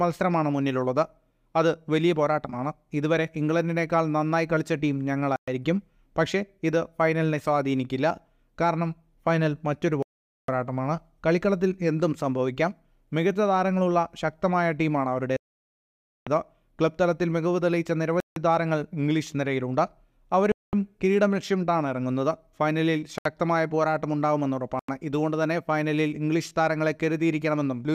മത്സരമാണ് മുന്നിലുള്ളത് അത് വലിയ പോരാട്ടമാണ് ഇതുവരെ ഇംഗ്ലണ്ടിനേക്കാൾ നന്നായി കളിച്ച ടീം ഞങ്ങളായിരിക്കും പക്ഷേ ഇത് ഫൈനലിനെ സ്വാധീനിക്കില്ല കാരണം ഫൈനൽ മറ്റൊരു പോരാട്ടമാണ് കളിക്കളത്തിൽ എന്തും സംഭവിക്കാം മികച്ച താരങ്ങളുള്ള ശക്തമായ ടീമാണ് അവരുടേത് ക്ലബ് തലത്തിൽ മികവ് തെളിയിച്ച നിരവധി താരങ്ങൾ ഇംഗ്ലീഷ് നിരയിലുണ്ട് അവരും കിരീടം ലക്ഷ്യമിട്ടാണ് ഇറങ്ങുന്നത് ഫൈനലിൽ ശക്തമായ പോരാട്ടം പോരാട്ടമുണ്ടാകുമെന്ന് ഉറപ്പാണ് ഇതുകൊണ്ട് തന്നെ ഫൈനലിൽ ഇംഗ്ലീഷ് താരങ്ങളെ കരുതിയിരിക്കണമെന്നും